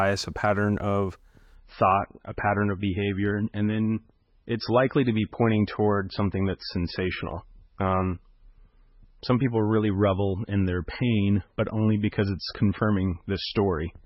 bias, a pattern of thought, a pattern of behavior, and then it's likely to be pointing toward something that's sensational. Um, some people really revel in their pain, but only because it's confirming this story.